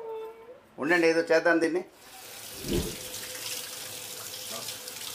ఉండండి ఏదో చేద్దాం దీన్ని